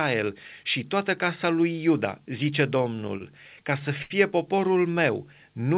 Israel și toată casa lui Iuda, zice Domnul, ca să fie poporul meu, numele